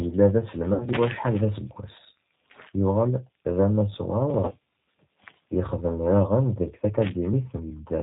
Yella d aselmad i wacḥal d aseggas, yuɣal d amaswaḍ, yexdem daɣen deg tkadimt n Lezzayer.